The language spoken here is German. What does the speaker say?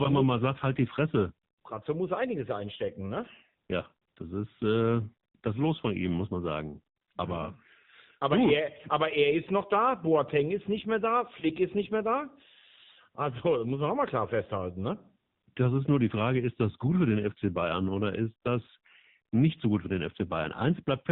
Nur weil man mal sagt, halt die Fresse. Pratze muss einiges einstecken, ne? Ja, das ist äh, das Los von ihm, muss man sagen. Aber. Ja aber er, aber er ist noch da, Boateng ist nicht mehr da, Flick ist nicht mehr da. Also muss man auch mal klar festhalten, ne? Das ist nur die Frage, ist das gut für den FC Bayern oder ist das nicht so gut für den FC Bayern? Eins bleibt